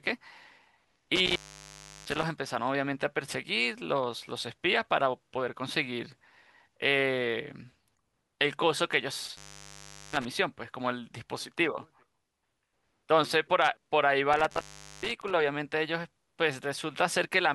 qué. empezaron obviamente a perseguir, los, los espías, para poder conseguir eh, el coso que ellos misión, pues como el dispositivo. Entonces, por, a- por ahí va obviamente ellos, pues resulta ser que el